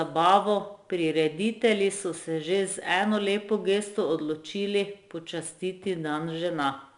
zabavo, prireditelji so se še z eno lepo gesto odločili počastiti dan žena.